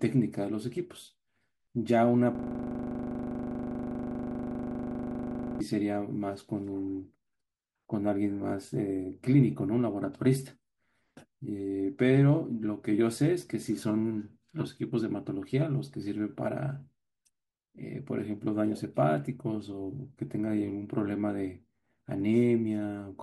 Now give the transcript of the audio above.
técnica de los equipos. Ya una sería más con un, con alguien más eh, clínico, ¿no? Un laboratorista. Eh, pero lo que yo sé es que sí son los equipos de hematología los que sirven para, eh, por ejemplo, daños hepáticos o que tenga ahí algún problema de anemia,